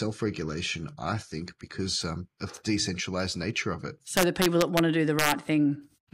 self-regulation, I think, because um, of the decentralized nature of it. So the people that want to do the right thing.